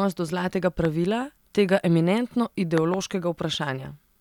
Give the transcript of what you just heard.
odnos do zlatega pravila, tega eminentno ideološkega vprašanja.